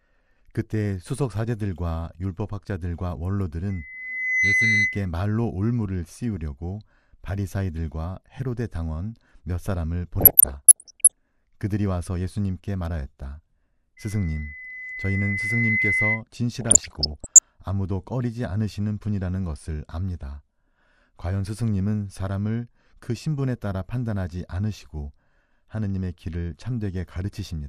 그때 수석 사제들과 율법학자들과 원로들은 예수님께 말로 올무를 씌우려고 바리사이들과 헤로대 당원 몇 사람을 보냈다. 그들이 와서 예수님께 말하였다. 스승님, 저희는 스승님께서 진실하시고 아무도 꺼리지 않으시는 분이라는 것을 압니다. 과연 스승님은 사람을 그 신분에 따라 판단하지 않으시고 하느님의 길을 참되게 가르치십니다.